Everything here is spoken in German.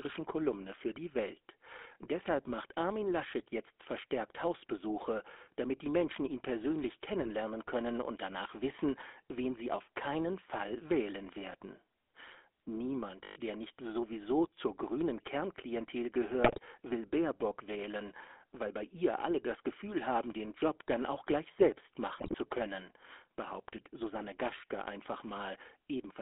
Kolumne für die Welt. Deshalb macht Armin Laschet jetzt verstärkt Hausbesuche, damit die Menschen ihn persönlich kennenlernen können und danach wissen, wen sie auf keinen Fall wählen werden. Niemand, der nicht sowieso zur grünen Kernklientel gehört, will Baerbock wählen, weil bei ihr alle das Gefühl haben, den Job dann auch gleich selbst machen zu können, behauptet Susanne Gaschke einfach mal, ebenfalls